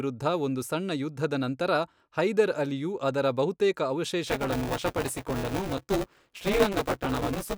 ವಿರುದ್ಧ ಒಂದು ಸಣ್ಣ ಯುದ್ಧದ ನಂತರ, ಹೈದರ್ ಅಲಿಯು ಅದರ ಬಹುತೇಕ ಅವಶೇಷಗಳನ್ನು ವಶಪಡಿಸಿಕೊಂಡನು ಮತ್ತು ಶ್ರೀರಂಗಪಟ್ಟಣವನ್ನು